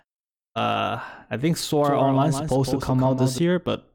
uh, I think Sword Online supposed to come out this year, but